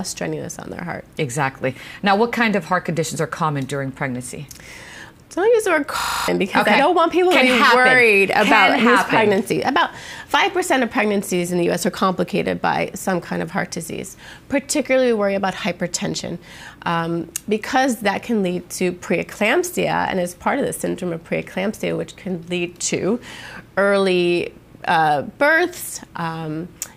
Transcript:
strenuous on their heart. Exactly. Now, what kind of heart conditions are common during pregnancy? Don't use the word common because okay. I don't want people to be happen. worried about who's pregnancy. About 5% of pregnancies in the US are complicated by some kind of heart disease. Particularly we worry about hypertension um, because that can lead to preeclampsia and is part of the syndrome of preeclampsia which can lead to early uh, births, um,